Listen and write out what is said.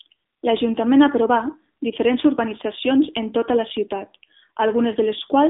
L'Ajuntament aprovà diferents urbanitzacions en tota la ciutat, algunes de les quals